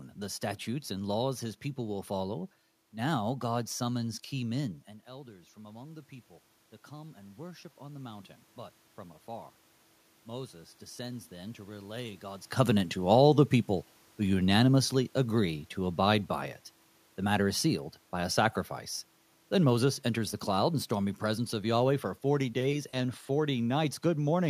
the statutes and laws his people will follow. Now God summons key men and elders from among the people to come and worship on the mountain, but from afar. Moses descends then to relay God's covenant to all the people who unanimously agree to abide by it. The matter is sealed by a sacrifice. Then Moses enters the cloud and stormy presence of Yahweh for 40 days and 40 nights. Good morning.